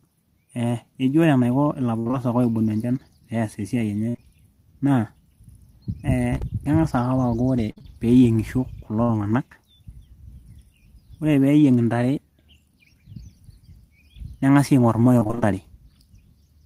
eh, eji ore enaiko ilapolosak oibonu enchan pees esiai enye naa eh keng'as ake apake aaku ore peyieng'isho kulo tung'anak ore peeyieng intare neng'asi aing'orr imoyok oontare